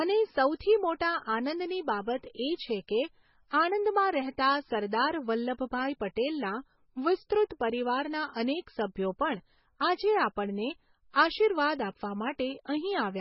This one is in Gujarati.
અને સૌથી મોટા આનંદની બાબત એ છે કે આણંદમાં રહેતા સરદાર વલ્લભભાઈ પટેલના વિસ્તૃત પરિવારના અનેક સભ્યો પણ આજે આપણને આશીર્વાદ આપવા માટે અહીં આવ્યા